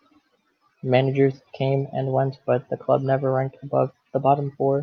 Managers came and went but the club never ranked above the bottom four.